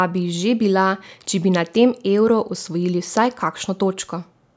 bi že bila, če bi na tem euru osvojili vsaj kakšno točko.